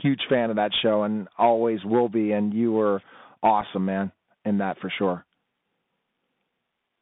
huge fan of that show, and always will be. And you were awesome, man, in that for sure.